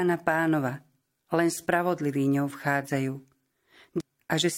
pánova, len spravodliví ňou vchádzajú. a že si